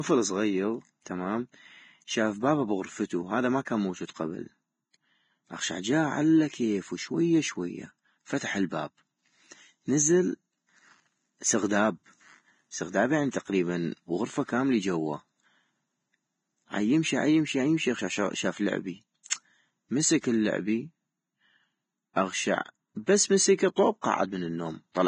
طفل زغيغ، تمام ، شاف باب بغرفتو ، هذا ما كان موجود قبل ، اغشع جا على كيفو شوية شوية ، فتح الباب ، نزل سغداب! سغداب يعني تقريباً غرفة كاملي جوا ، عيمشي عيمشي عيمشي اغشع شاف لعبي ، مسك اللعبي اغشع بس مسكا طوب قعد من النوم ، طلع